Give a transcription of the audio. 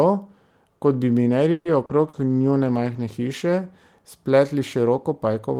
kot bi minerji okrog njune majhne hiše spletli široko pajkovo